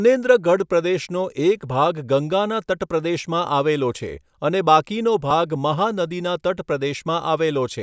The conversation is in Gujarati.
મનેન્દ્રગઢ પ્રદેશનો એક ભાગ ગંગાના તટપ્રદેશમાં આવેલો છે અને બાકીનો ભાગ મહાનદીના તટપ્રદેશમાં આવેલો છે.